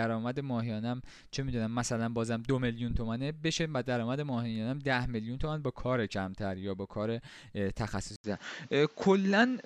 درآمد ماهیانم چه میدونم مثلا بازم دو میلیون تومنه بشه و درآمد ماهیانم ده میلیون تومن با کار کمتر یا با کار تخصصی کلا